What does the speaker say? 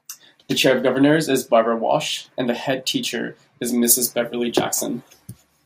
The Chair of Governors is Barbara Walsh and the Headteacher is Mrs Beverley Jackson.